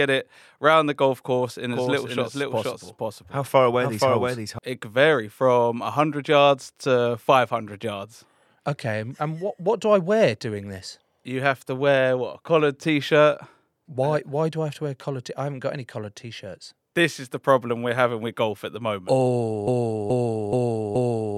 get it round the golf course in as little shots as possible. How far away are these holes? It could vary from 100 yards to 500 yards. Okay, and what what do I wear doing this? You have to wear what a collared t-shirt, why? Uh, why do I have to wear collared? T- I haven't got any collared t-shirts. This is the problem we're having with golf at the moment. Oh,